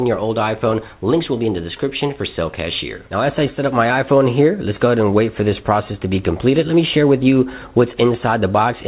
your old iPhone, links will be in the description for CellCashier. Now, as I set up my iPhone here, let's go ahead and wait for this process to be completed. Let me share with you what's inside the box